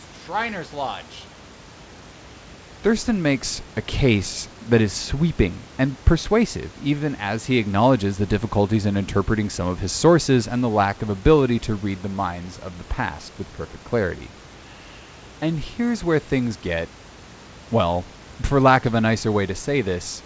Shriners Lodge. Thurston makes a case that is sweeping and persuasive, even as he acknowledges the difficulties in interpreting some of his sources and the lack of ability to read the minds of the past with perfect clarity. And here's where things get, well, for lack of a nicer way to say this,